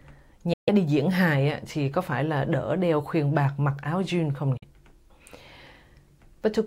Nhẹ đi diễn hài thì có phải là đỡ đeo khuyên bạc mặc áo jean không nhỉ? Và thưa